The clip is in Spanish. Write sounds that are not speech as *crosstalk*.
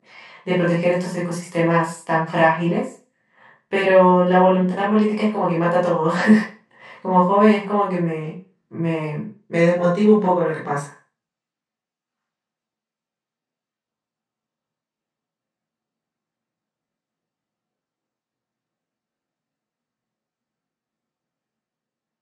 de proteger estos ecosistemas tan frágiles. Pero la voluntad política es como que mata todo. *laughs* Como joven es como que me, me, me desmotiva un poco lo que pasa.